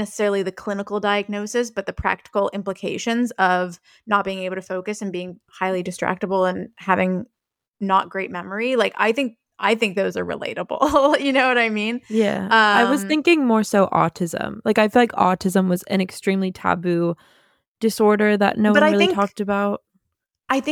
necessarily the clinical diagnosis, but the practical implications of not being able to focus and being highly distractible and having not great memory. Like, I think I think those are relatable. you know what I mean? Yeah. Um, I was um, thinking more so autism. Like I feel like autism was an extremely taboo disorder that no one I really think, talked about. I think